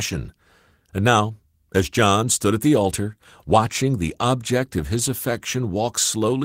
passion. And now, as John stood at the altar, watching the object of his affection walk slowly